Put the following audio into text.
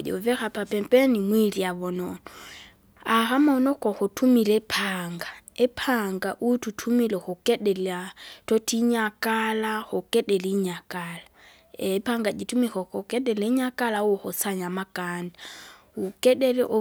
ukujuvika papembeni mwirya vunonu. kama unoko ukutumila ipanga, ipanga utu tumila ukukederya, tutinyakara, kukedera inyakara, panga jitumika ukukedera inyakara au ukusanya amakandi. Ukedere